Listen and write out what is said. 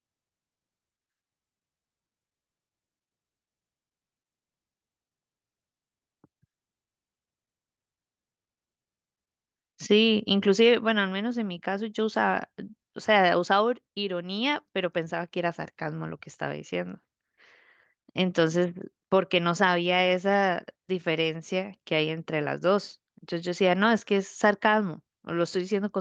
Sí, inclusive, bueno, al menos en mi caso yo usaba, o sea, usaba ir- ironía, pero pensaba que era sarcasmo lo que estaba diciendo. Entonces, porque no sabía esa diferencia que hay entre las dos. Entonces yo decía, no, es que es sarcasmo, o lo estoy diciendo con